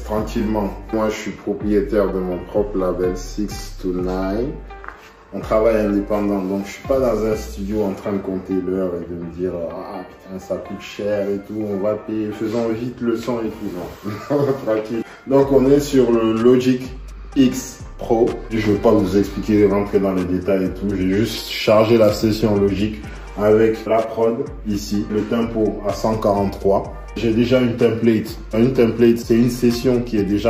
tranquillement. Moi, je suis propriétaire de mon propre label 6 to 9. On travaille indépendant, donc je suis pas dans un studio en train de compter l'heure et de me dire ah putain ça coûte cher et tout, on va payer, faisons vite le son et tout. tranquille. Donc on est sur le Logic X je ne vais pas vous expliquer, rentrer dans les détails et tout. J'ai juste chargé la session logique avec la prod ici, le tempo à 143. J'ai déjà une template. Une template, c'est une session qui est déjà